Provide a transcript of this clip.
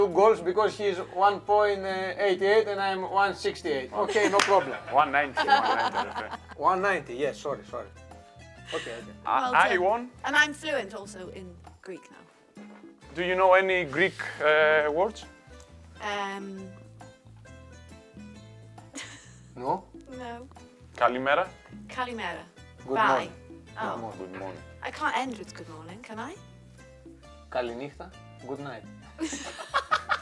two goals because he's 1.88 and I'm 168. Okay, no problem. 190, 190. yes, yeah, sorry, sorry. Okay, okay. Well I won. And I'm fluent also in Greek now. Do you know any Greek uh, words? Um... No? No. Kalimera? Kalimera. Goodbye. Oh. No, good morning. I can't end with good morning, can I? Καληνύχτα, good night.